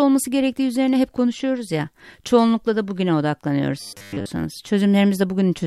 olması gerektiği üzerine hep konuşuyoruz ya. Çoğunlukla da bugüne odaklanıyoruz hatırlıyorsanız. Çözümlerimiz de bugünün